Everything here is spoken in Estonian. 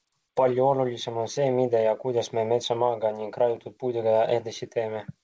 Palju olulisem on see, mida ja kuidas me metsamaaga ning raiutud puiduga edasi teeme.